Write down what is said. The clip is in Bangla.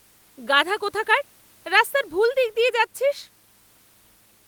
গাধা কোথাকার! রাস্তার ভুল দিক দিয়ে যাচ্ছিস।